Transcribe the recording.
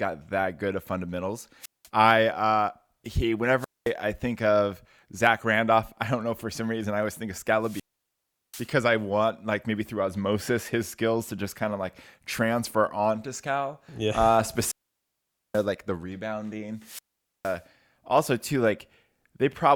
got that good of fundamentals. I uh, he whenever I think of Zach Randolph, I don't know for some reason I always think of Skal because I want like maybe through osmosis his skills to just kind of like transfer on to Skal. Yeah. Uh, like the rebounding also too like they probably